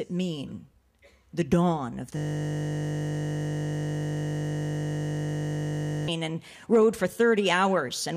it mean the dawn of the train and rode for 30 hours. And